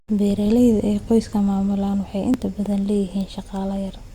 Beeralayda ay qoysku maamulaan waxay inta badan leeyihiin shaqaale yar.